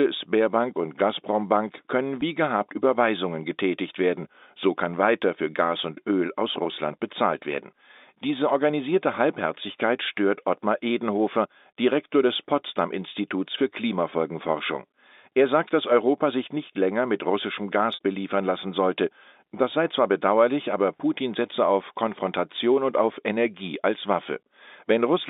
Sberbank und Gazprombank können wie gehabt Überweisungen getätigt werden, so kann weiter für Gas und Öl aus Russland bezahlt werden. Diese organisierte Halbherzigkeit stört Ottmar Edenhofer, Direktor des Potsdam Instituts für Klimafolgenforschung. Er sagt, dass Europa sich nicht länger mit russischem Gas beliefern lassen sollte, das sei zwar bedauerlich, aber Putin setze auf Konfrontation und auf Energie als Waffe. Wenn Russland